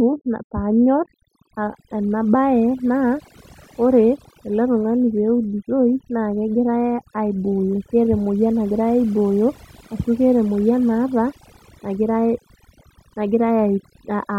panyor ena bae naa .Ore ele tungani peuditoi naa kegirae aibooyo, keeta emoyian nagirae aibooyo, ashu keeta emoyian naata nagirae